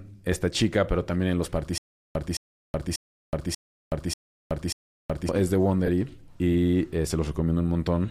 esta chica, pero también en los participantes, es de Wondery y eh, se los recomiendo un montón.